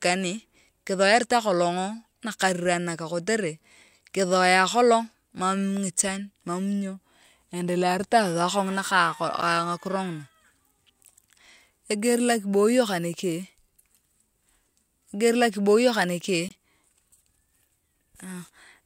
awapei mam sua nyikitekateka kotere emam iboro be epurot lokalaan lu ethikokini ngitunga eyakathi ngitunga enupito akuj eyenete atamar arai akuj ngethi kiyoki eyenete atamar ngethi arai ibere daang aasa ibere be aminatoi ni ebuneneo arai eger lo iminakinotor eeth ngikaitoitoi toruko niajokon kimuja tonyau niche akimuj kimujae ngesi arai arukit naajokon abunit ayong anawi anaajokon ana iboyere aniajokon teni bo kemam akimuj na imujio lakini toyei ekisil kiboyete iyong ka ngikaitoi to